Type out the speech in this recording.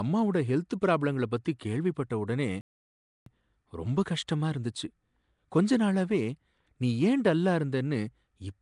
அம்மாவோட ஹெல்த் பிராப்ளங்கள பத்தி கேள்விபட்ட ஒடனே ரொம்ப கஷ்டமா இருந்துச்சு, கொஞ்ச நாளாவே நீ ஏன் டல்லா இருந்தனு இப்போ